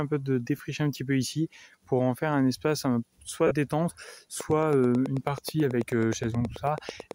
un peu de défricher un petit peu ici pour en faire un espace soit détente, soit euh, une partie avec euh, tout ça,